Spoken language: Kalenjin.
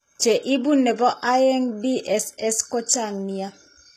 Che ibu ne po aeng' BSS ko chang' nia.